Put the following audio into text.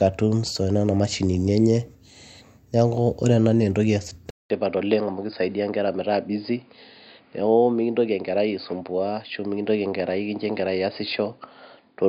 cartoons toonana mashinini enye neeku ore ena naa entoki etipat oleng amu keisaidia inkera metaa busy neeku mikintoki enkerai aisumbua ashuu mikintoki enkerai amitiki iyasisho